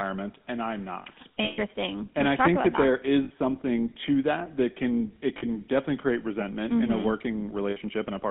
environment and I'm not. Interesting. And Let's I think that, that, there is something to that that can it can definitely create resentment mm-hmm. in a mm-hmm. working relationship and a